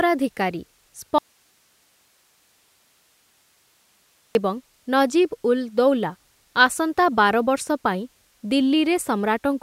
ଉତ୍ତରାଧିକାରୀ, ସ୍ପଷ୍ଟ ଏବଂ ନଜିବ୍‌ ଉଲ୍‌ ଦୌଲା ଆସନ୍ତା ବାର ବର୍ଷ ପାଇଁ ଦିଲ୍ଲୀରେ ସମ୍ରାଟଙ୍କୁ